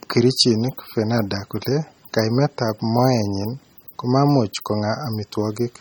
pkerichiniik Fernanda kole kaimeetab mooet nyin komamuch kong'aa amitwokik